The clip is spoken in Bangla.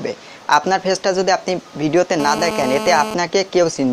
হবে আপনার ফেসটা যদি আপনি ভিডিওতে না দেখেন এতে আপনাকে কেউ চিনবে